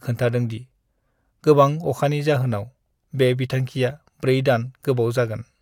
खोन्थादों दि, गोबां अखानि जाहोनाव बे बिथांखिया 4 दान गोबाव जागोन।